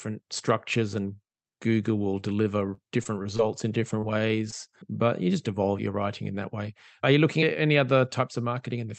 different structures and Google will deliver different results in different ways, but you just evolve your writing in that way. Are you looking at any other types of marketing in the